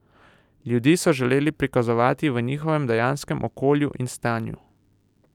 Ljudi so želeli prikazovati v njihovem dejanskem okolju in stanju.